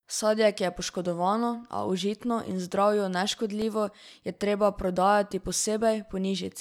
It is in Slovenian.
Sadje, ki je poškodovano, a užitno in zdravju neškodljivo, je treba prodajati posebej, po nižji